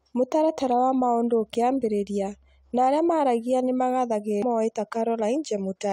mũtaratara wa maũndu ũkĩambĩrĩria, na arĩa maaragia nĩ makathagĩrĩria moĩ ta Caroline Jemutai.